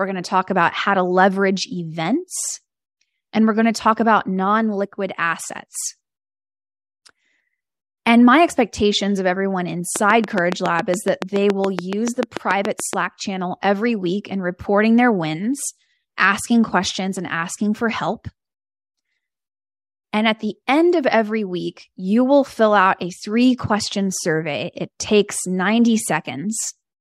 We're going to talk about how to leverage events. And we're going to talk about non liquid assets. And my expectations of everyone inside Courage Lab is that they will use the private Slack channel every week in reporting their wins, asking questions, and asking for help. And at the end of every week, you will fill out a three question survey. It takes 90 seconds